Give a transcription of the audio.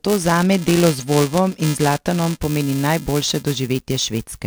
Zato zame delo z Volvom in Zlatanom pomeni najboljše doživetje Švedske.